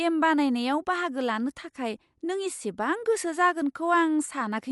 M बानायनायाव बाहागो लानो थाखाय नों इसिबां गोसो जागोनखौ आं सानाखैमोन!